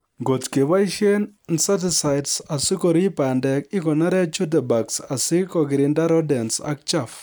Ngot keboisie insecticides asikorib bandek ikonore jute bags asi kokirinda rodents ak chaff